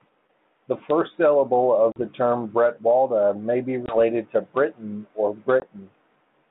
The first syllable of the term "bretwalda" may be related to "Briton" or "Britain".